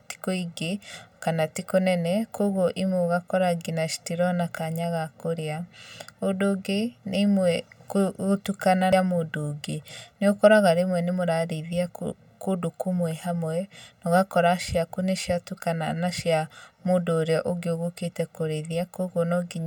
ti kũingĩ kana ti kũnene, koguo imwe ũgakora nginya citirona kanya ga kũrĩa. Ũndũ ũngĩ, nĩ imwe gũtukana cia mũndũ ũngĩ. Nĩ ũkoraga rĩmwe nĩ mũrarĩithia kũndũ kũmwe hamwe, na ũgakora ciaku nĩciatukana na cia mũndũ ũrĩa ũngĩ ũgũkĩte kũrĩithia, koguo nonginya